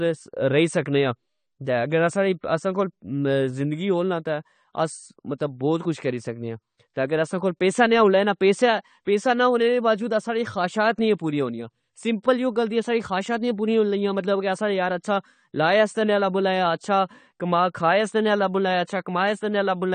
واستہ رئی سکنے آ۔ اگر اسا کول زندگی ہول نا تہ آس بوت کج کری سکنے آتہ اگر اسا کول پیسا نئے ہون لا نا ،پیسا نہ ہون لے باؤجود ساڑیان خوائشات نی پوریا ہون لگیا سمپل یو گل دی ساڑیاں خوائشات نی پوری ہون لگیا اسا اچھا لائے واستہ نی لبن لگا، اچھا کھائے واستہ نئے لبن لگا، اچھا کمائے آستہ نے لبن